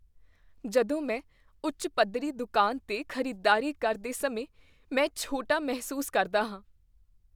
ਜਦੋਂ ਮੈਂ ਉੱਚ ਪੱਧਰੀ ਦੁਕਾਨ 'ਤੇ ਖ਼ਰੀਦਦਾਰੀ ਕਰਦੇ ਸਮੇਂ ਮੈਂ ਛੋਟਾ ਮਹਿਸੂਸ ਕਰਦਾ ਹਾਂ।